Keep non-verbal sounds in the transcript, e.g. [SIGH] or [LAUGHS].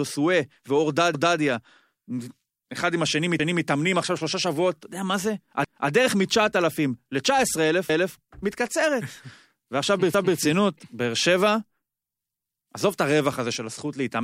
שז'וסואה ואור דדיה, אחד עם השני מתאמנים עכשיו שלושה שבועות, אתה יודע מה זה? הדרך מ-9,000 ל-19,000 מתקצרת. [LAUGHS] ועכשיו ברצינות, באר שבע, עזוב את הרווח הזה של הזכות להתאמן,